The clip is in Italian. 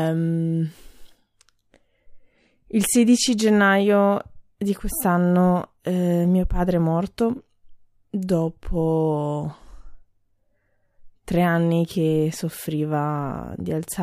Um, il 16 gennaio di quest'anno eh, mio padre è morto dopo tre anni che soffriva di